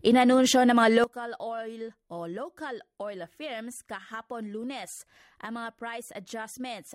Inanunsyo ng mga local oil o local oil firms kahapon lunes ang mga price adjustments